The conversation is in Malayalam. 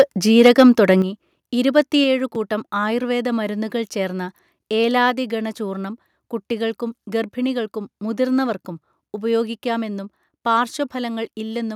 ജീരകം തുടങ്ങി ഇരുപത്തിയേഴു കൂട്ടം ആയുർവേദ മരുന്നുകൾ ചേർന്ന ഏലാദിഗണചൂർണം കുട്ടികൾക്കും ഗർഭിണികൾക്കും മുതിർന്നവർക്കും ഉപയോഗിക്കാമെന്നും പാർശ്വ ഫലങ്ങൾ ഇല്ലെന്നും